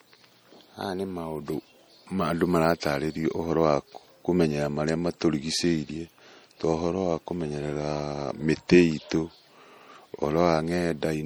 Haha nĩ andũ maratarĩrio ũhoro wa kũmenya marĩa matũrigiceirie, ta ũhoro wa kũmenyerera mĩtĩ itũ, ũhoro wa nenda-inĩ